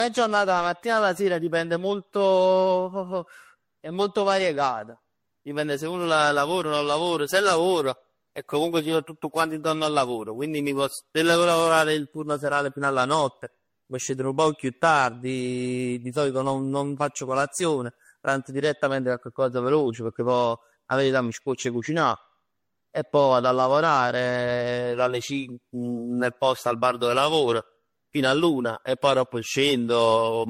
mia giornata dalla mattina alla sera dipende molto, è molto variegata. Dipende se uno lavora o non lavora. Se lavora, è comunque gira tutto quanto intorno al lavoro quindi mi posso mettere a lavorare il turno serale fino alla notte, m' scet nu poc chiù tardi. Di solito nun facc colazione, pranz direttamente coccos veloce pecchè pò 'a verità m' scocc 'e cucinà. E poi vado a lavorare dalle cinque, nel posto al bar dove lavoro fino all'una e poi aropp scendo,